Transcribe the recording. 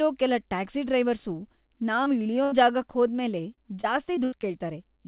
ಕೆಲ taxi drivers ನಾವ್‌ ಇಳ್ಯೋ ಜಾಗಕ್ ಹೋದ್ಮೇಲೆ ಜಾಸ್ತಿ ದುಡ್ಡ್ ಕೇಳ್ತಾರೆ,